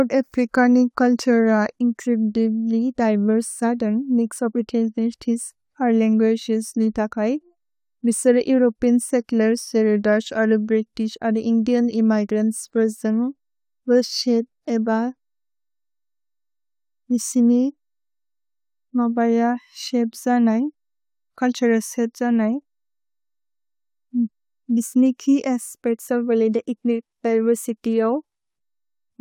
एप्रिकानी culture रा incredibly diverse सादं निक्स अपृतेल नेश्ठीस हार लेंग्वर्श्यस लिधाखाई। बिसर एवरोपिन सेकलर सेरेडर्श अले ब्रितिश अले इंग्डियन इमाइग्रेंड्स वर्श्यत एबाद। बिसनी माबाया शेब जानाई, कॉल्ट्र रस्यत जानाई। बिसनी की एस्पर्ट सावले दे इकनित पर वर्षितियो।